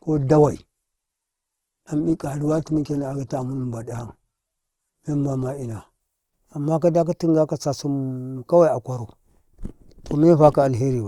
koda wai amɓi kara wa tumu a-ata amun umbad men mandi na yina amma katin gaka saim kawai akwaro, to meyita ka alheri